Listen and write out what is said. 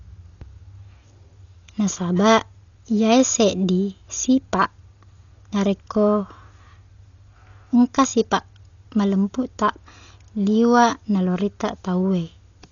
nasabaq iya e seddi sipaq narekko engka sipaq malempuqtaq liweq naloriqtaq tau e